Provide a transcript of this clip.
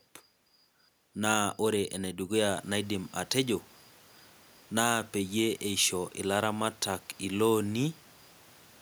,naa ore ene dukuya naidim atejo naa peyie eisho ilaramatak ilooni